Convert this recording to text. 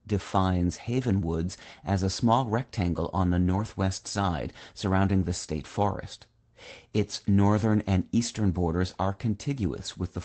defines Havenwoods as a small rectangle on the northwest side surrounding the state forest. Its northern and eastern borders are contiguous with the